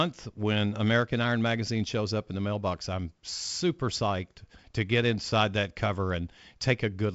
month, when American Iron Magazine shows up in the mailbox, I'm super psyched to get inside that cover and take a good